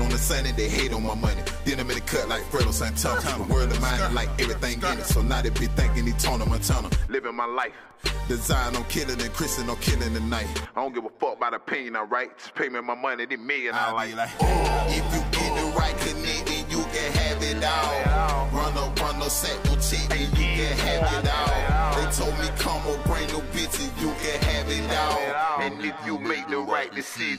on the sun and they hate on my money. Then I'm in the cut like Fredo Santana. The world of mine like everything in it. So now they be thinking he Tony Montana. Living my life. Design on killing and Christian on killing tonight. I don't give a fuck about opinion, I write. Just pay me my money, they million I, I like. like oh, if you get the right connect, then you can have it all. Run up, run up, set no check, you can have it all. They told me come on, bring no bitches, you can have it all you make the right decision,